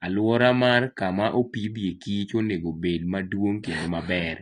Aluora mar kamaopidhe kich onego obed maduong kendo maber